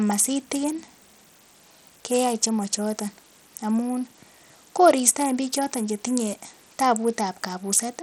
ama sitikin keyai chemochoton. Amun koristo en biik choton che tinye tabut ab kabuset